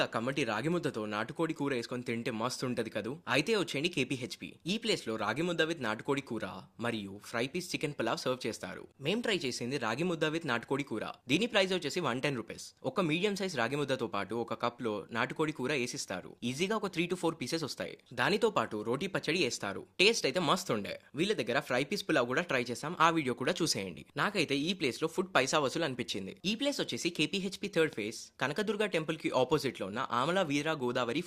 కమ్మటి రాగి ముద్దతో నాటుకోడి కూర వేసుకొని తింటే మస్తు ఉంటుంది కదూ అయితే వచ్చేయండి కేపీహెచ్పి ఈ ప్లేస్ లో రాగి ముద్ద విత్ నాటుకోడి కూర మరియు fry piece chicken pulao serve చేస్తారు మేము ట్రై చేసింది రాగి ముద్ద విత్ నాటుకోడి కూర దీని ప్రైస్ వచ్చేసి వన్ టెన్ రూపీస్ ఒక మీడియం సైజ్ రాగి ముద్దతో పాటు ఒక కప్ లో నాటుకోడి కూర వేసిస్తారు ఈజీగా ఒక త్రీ టు ఫోర్ పీసెస్ వస్తాయి దానితో పాటు రోటీ పచ్చడి వేస్తారు టేస్ట్ అయితే మస్తు ఉండే వీళ్ళ దగ్గర ఫ్రై పీస్ పులావ్ కూడా ట్రై చేసాం ఆ వీడియో కూడా చూసేయండి నాకైతే ఈ ప్లేస్ లో ఫుడ్ పైసా వసూలు అనిపించింది ఈ ప్లేస్ వచ్చేసి KPHB third phase Kanakadurga temple కి ఆపోజిట్లో ఉన్న ఆమల వీరా గోదావరి